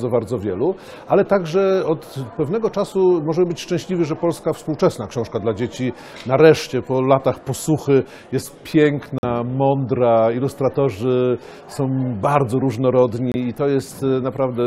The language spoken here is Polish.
bardzo wielu, ale także od pewnego czasu możemy być szczęśliwi, że polska współczesna książka dla dzieci nareszcie po latach posuchy jest piękna, mądra, ilustratorzy są bardzo różnorodni i to jest naprawdę